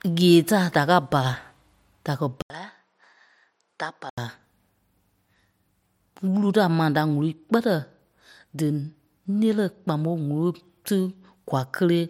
Yée ta da káa bala da kɛ́ bàlai da bala wúru da mai da wùru kpɛtɛ dí nerêi kpamo wuru tí kwaa kélee.